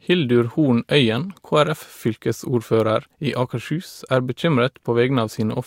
Hildur Horn Øien, KrF-fylkesordfører i Akershus, er bekymret på vegne av sine